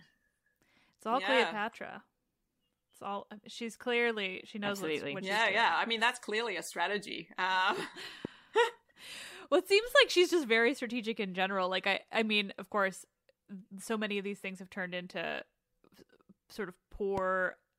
It's all yeah. Cleopatra. It's all she's clearly she knows what's what, she's yeah, yeah. I mean, that's clearly a strategy. Um. well, it seems like she's just very strategic in general. Like I, I mean, of course, so many of these things have turned into sort of poor